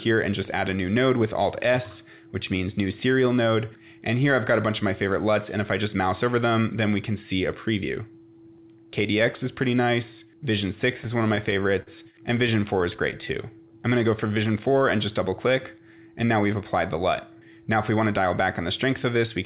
here and just add a new node with Alt S, which means new serial node. And here I've got a bunch of my favorite LUTs, and if I just mouse over them, then we can see a preview. KDX is pretty nice, Vision 6 is one of my favorites, and Vision 4 is great too. I'm gonna go for Vision 4 and just double click, and now we've applied the LUT. Now if we want to dial back on the strength of this, we